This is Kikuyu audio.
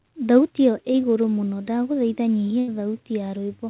thaũtĩ iyo i iguru muno ndagũthaĩtha nyĩhĩa thaũtĩ ya rwĩmbo